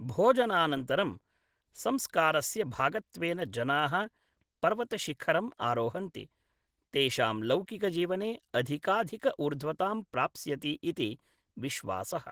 भोजनानन्तरं, संस्कारस्य भागत्वेन जनाः पर्वतशिखरम् आरोहन्ति; तेषां लौकिकजीवने अधिकाधिक ऊर्ध्वतां प्राप्स्यति इति विश्वासः।